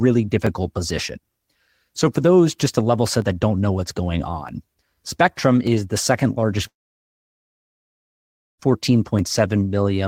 really difficult position. So, for those just a level set that don't know what's going on, Spectrum is the second largest 14.7 million